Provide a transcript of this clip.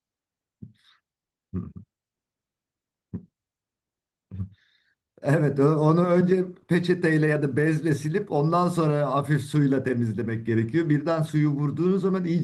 Evet, o- onu önce peçeteyle ya da bezle silip ondan sonra hafif suyla temizlemek gerekiyor. Birden suyu vurduğunuz zaman iyice